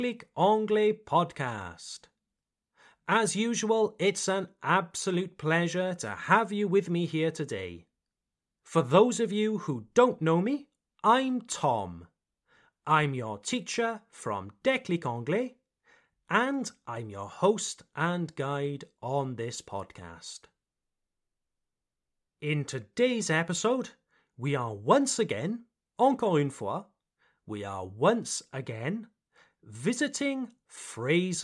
Anglais podcast. As usual, it's an absolute pleasure to have you with me here today. For those of you who don't know me, I'm Tom. I'm your teacher from Declic Anglais, and I'm your host and guide on this podcast. In today's episode, we are once again, encore une fois, we are once again visiting phrasal